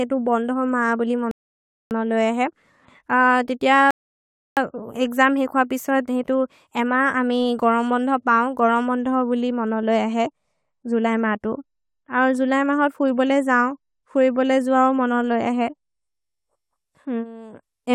हेतु बन्धो मा बुलि मनोले अहे। जेतिय एग्जम् हिक्व पिस्व धेतु एम अमि गरम्बन्धो पौन्, गरम्बन्धो बुलि मनोले अहे, जुलय् मातु। अरो जुलय् मा होद् फुइ बोले जौन्, फुइ बोले जुऔ मनोले अहे।